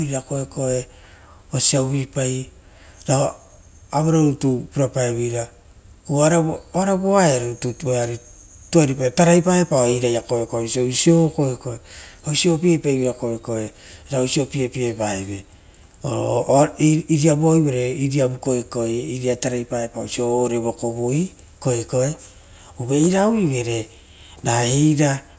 pura paeveira eira koekoe voeari tuaripairara. tarai aepao eraia koekoe oisio piepeivera koekoe a oisio piepaevee. Uva iriavu oiuvera iriavu koekoe uvare tarai paepao oisio ore vokovoi, koekoe ra eira